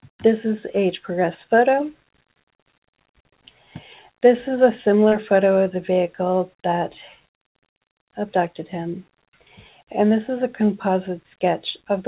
This is the age progressed photo. This is a similar photo of the vehicle that abducted him. And this is a composite sketch of the